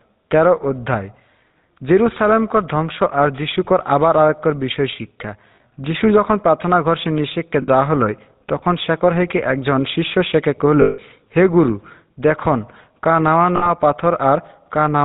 তেরো অধ্যায় জেরুসালেমকর ধ্বংস আর যিশুকর আবার কর বিষয় শিক্ষা যিশু যখন প্রার্থনা ঘর সে নিষেককে যা হলই তখন শেখর হেকে একজন শিষ্য শেখে কহলই হে গুরু দেখন কা নাওয়া পাথর আর কা নাওয়া